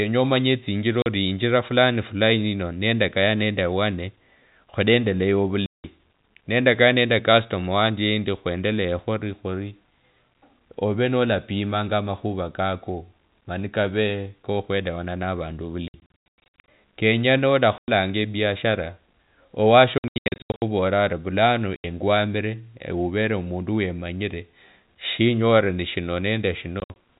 Kenyeo manyetsi njilao riinjila fulani khulainii nonende kaya nende kastoma wanje endi khwendelea khuri khuri owen kola pimanga amakhuvakako, manikavee ko khwelewana na vanduvulayi, kenye nola kholangae biashara owashoni yetsao khuvuriraari vulano engwamiree weuvere omundu wemanyire shenyotre nishinonendeshino